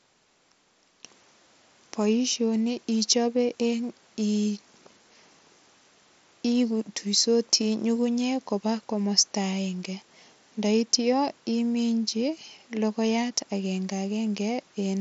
Boisioni ichobe eng ii ipu ituisoti nyungunyek koba komosta agenge. Ndaityo iminchi logoyat agengagenge en